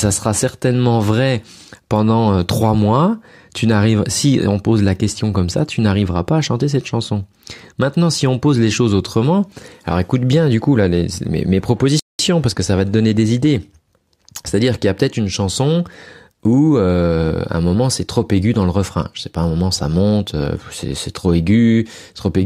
ça sera certainement vrai pendant euh, trois mois. Tu n'arrives, si on pose la question comme ça, tu n'arriveras pas à chanter cette chanson. Maintenant, si on pose les choses autrement, alors écoute bien du coup là mes, mes propositions parce que ça va te donner des idées. C'est-à-dire qu'il y a peut-être une chanson ou euh, un moment c'est trop aigu dans le refrain. Je sais pas, un moment ça monte, euh, c'est trop aigu, c’est trop